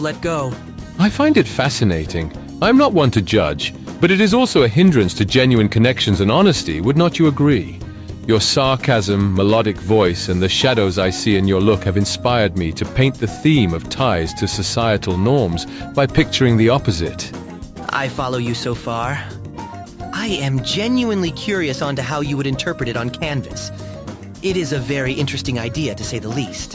let go. I find it fascinating. I'm not one to judge, but it is also a hindrance to genuine connections and honesty, would not you agree? Your sarcasm, melodic voice, and the shadows I see in your look have inspired me to paint the theme of ties to societal norms by picturing the opposite. I follow you so far. I am genuinely curious onto how you would interpret it on canvas. It is a very interesting idea, to say the least.